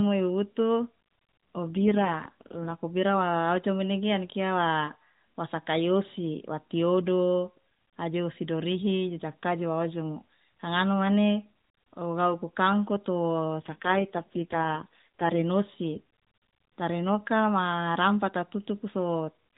iwuwutu obira lo nako bira waojomo nege an kia wasakai osi wa tiodo aje wosi dorihi jojakaka aje waojomo kangano mane ogauku kangko to sakai tapi ta renosi tarenoka ma rampa ta tutuku so